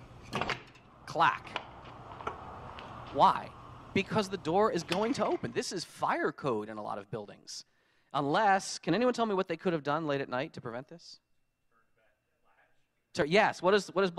clack. Why? Because the door is going to open. This is fire code in a lot of buildings. Unless, can anyone tell me what they could have done late at night to prevent this? Turn, yes, what is, what is